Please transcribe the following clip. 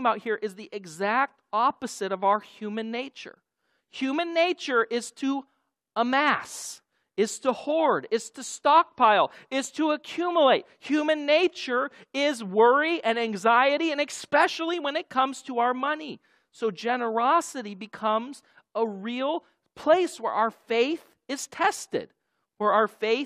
about here is the exact opposite of our human nature. Human nature is to amass, is to hoard, is to stockpile, is to accumulate. Human nature is worry and anxiety, and especially when it comes to our money. So, generosity becomes a real place where our faith is tested, where our faith